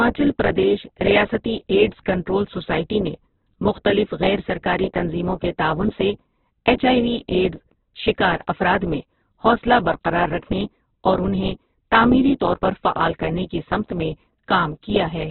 ہماچل پردیش ریاستی AIDS control society نے مختلف غیر سرکاری تنظیموں کے تعاون سے ایچ آئی وی ایڈز شکار افراد میں حوصلہ برقرار رکھنے اور انہیں تعمیری طور پر فعال کرنے کی سمت میں کام کیا ہے ۔